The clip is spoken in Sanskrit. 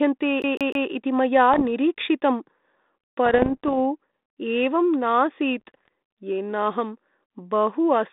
इति मया निरीक्षितं, परन्तु एवं नासीत्, येनाहं बहु